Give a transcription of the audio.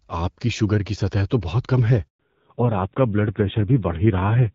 آپ کی شوگر کی سطح تو بہت کم ہے، اور آپ کا بلڈ پریشر بھی بڑھ ہی رہا ہے۔